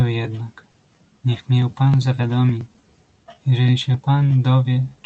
jednak, niech mię pan zawiadomi, jeżeli się p. dowie